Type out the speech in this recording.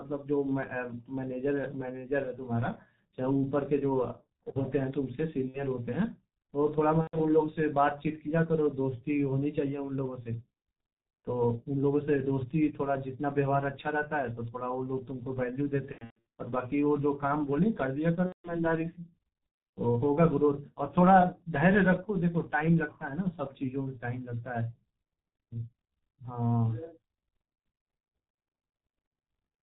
मतलब जो manager manager है तुम्हारा चाहे ऊपर के जो होते हैं तुमसे सीनियर होते हैं तो थोड़ा उन लोगों से बातचीत किया करो दोस्ती होनी चाहिए उन लोगों से तो उन लोगों से दोस्ती थोड़ा जितना व्यवहार अच्छा रहता है तो थोड़ा वो लोग तुमको वैल्यू देते हैं और बाकी वो जो काम बोले कर दिया करो ईमानदारी से तो होगा ग्रोथ और थोड़ा धैर्य रखो देखो टाइम लगता है ना सब चीजों में टाइम लगता है हाँ